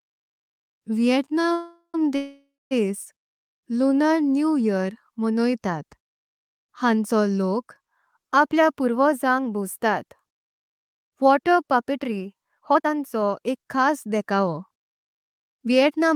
वियतनाम देश lunar new year मणोइतात। हांचो लोक आपलेआ पुर्वॊजांक भोस्तात। वॉटर पपेट्री हो तांचॊ एक खास देखावॊ। वियतनामांक